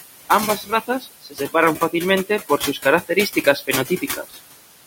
Ambas razas se separan fácilmente por sus características fenotípicas.